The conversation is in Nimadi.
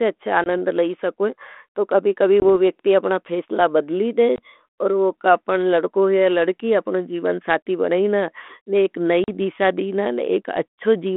अच्छे आनंद लई सकुईं। तो कभी कभी वो व्यक्ति अपना फेसला बदली दे। और वो कापण लड़को हो या लड़की अपनो जीवन साथी बनाईन एक नई दिशा दीना और एक अच्छो